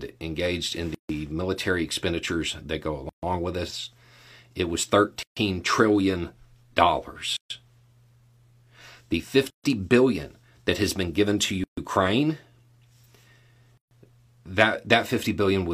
engaged in the military expenditures that go along with this it was $13 trillion. The 50 billion that has been given to Ukraine, that, that 50 billion was